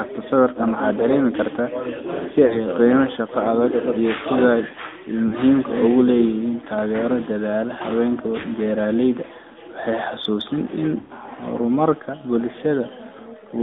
aragto sawirkan, waxaad dareemi kartaa qiimaha shaqada adag iyo sida ay muhiimka u tahay in la taageero dadaallada haweenka beeraleyda ah. Waaxay xusuusin in horumarka bulshada